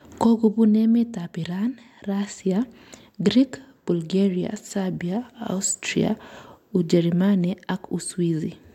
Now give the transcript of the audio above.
Kokobun emet ab Iran, Rasia, Grik, Bulgaria, Serbia, Austria, Ujerimani ak Uswizi